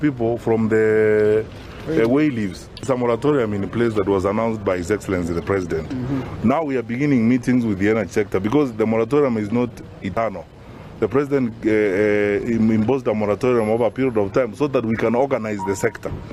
people from the really? wayleaves. It's a moratorium in place that was announced by His Excellency the President. Mm -hmm. Now we are beginning meetings with the energy sector because the moratorium is not eternal. The President uh, uh, imposed a moratorium over a period of time so that we can organize the sector